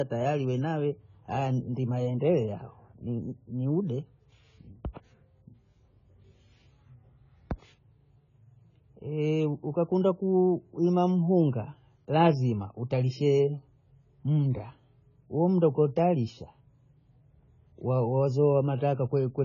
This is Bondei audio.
tayari we nawe, aya ndima waendelea hao niude. ukakunda ku huima mhunga lazima utaarishe munda huo munda ukautaarisha waozo wanataka